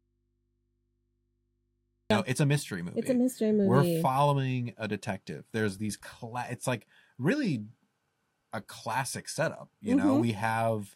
yeah. know, it's a mystery movie. It's a mystery movie. We're following a detective. There's these cla- it's like really a classic setup. You mm-hmm. know, we have